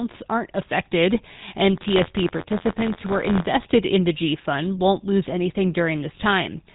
aren't affected, and TSP participants who are invested in the G Fund won't lose anything during this time.